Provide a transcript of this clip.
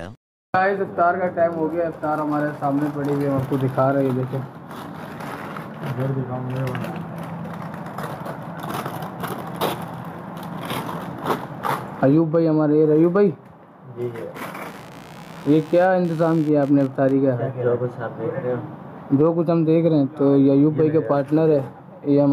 guys इफ्तार का time हो गया इफ्तार हमारे सामने पड़ी हुई है आपको दिखा रहे हैं इधर दिखाऊंगा अयूब भाई हमारे अयूब भाई जी ये क्या इंतज़ाम किया आपने अफ्तारी का जो कुछ आप देख रहे हो जो कुछ हम देख रहे हैं तो ययूब भाई के पार्टनर है ये